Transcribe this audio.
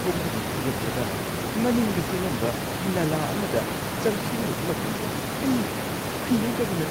ꯊꯣꯡꯗꯒꯤ ꯊꯣꯛꯂꯛꯄꯗ, ꯃꯅꯤꯡꯗ ꯆꯦꯜꯂꯝꯕ ꯅꯂꯥ ꯑꯃꯗ ꯆꯪꯁꯤꯜꯂꯨꯕ ꯃꯇꯝꯗ ꯑꯩ ꯍꯩꯅꯗꯕꯅ